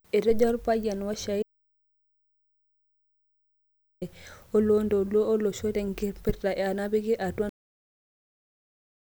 Etejo olpayian Washaili o loontoluo leleosho tenkipirta napiki atua